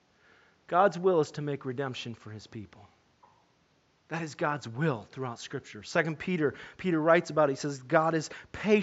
God's will is to make redemption for his people. That is God's will throughout Scripture. Second Peter, Peter writes about it. He says, God is